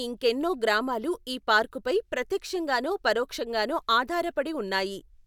ఇంకెన్నో గ్రామాలు ఈ పార్కుపై ప్రత్యక్షంగానో పరోక్షంగానో ఆధారపడి ఉన్నాయి.